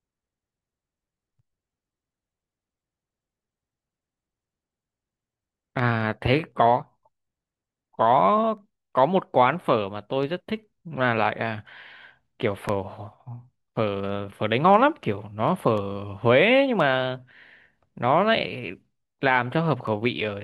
à thế có có có một quán phở mà tôi rất thích là lại à, kiểu phở phở phở đấy ngon lắm kiểu nó phở Huế nhưng mà nó lại làm cho hợp khẩu vị ở